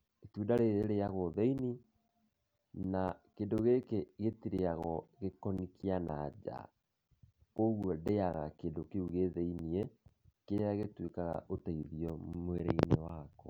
Itunda rĩrĩ rĩrĩagwo thĩini na kĩndũ gĩkĩ gĩtirĩagwo gĩkoni kĩa nanja, kwoguo ndĩyaga kĩndũ kĩu gĩ thĩiniĩ, kĩrĩa gĩtuĩkaga ũteithio mwĩrĩ-inĩ wakwa.